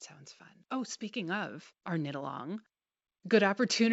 sounds fun. Oh, speaking of our knit along, good opportunity